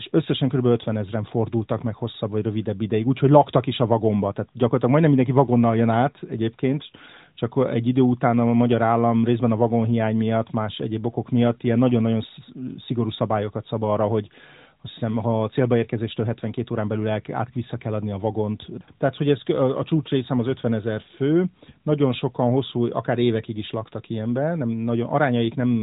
és összesen kb. 50 ezeren fordultak meg hosszabb vagy rövidebb ideig, úgyhogy laktak is a vagomba. Tehát gyakorlatilag majdnem mindenki vagonnal jön át egyébként, csak egy idő után a magyar állam részben a vagonhiány miatt, más egyéb okok miatt ilyen nagyon-nagyon szigorú szabályokat szab arra, hogy azt hiszem, ha a célba érkezéstől 72 órán belül el, át vissza kell adni a vagont. Tehát, hogy ez a, a részem az 50 ezer fő, nagyon sokan hosszú, akár évekig is laktak ilyenben, nem nagyon, arányaik nem